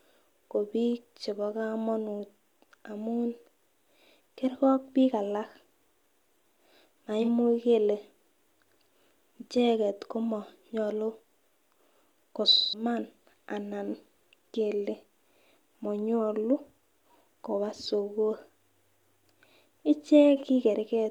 ko bik chebo komonut kergee ak bik alak maimuch kele icheket komonyolu kosoman ana kele monyolu koba sukul. Ichek kigergee